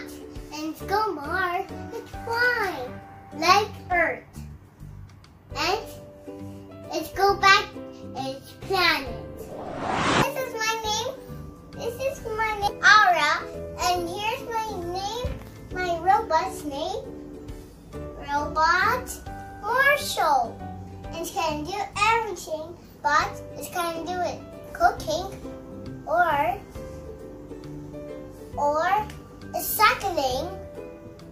But it's gonna do it cooking or or it's suckling